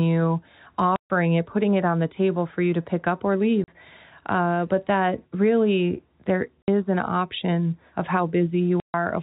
you, offering it, putting it on the table for you to pick up or leave. Uh, but that really there is an option of how busy you are,